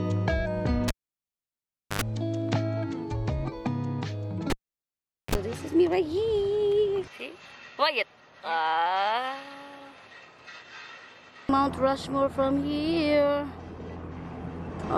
this is me right here. See? Quiet. Ah. Mount Rushmore from here.